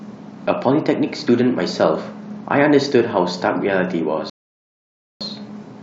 A polytechnic student myself I understood how stark reality was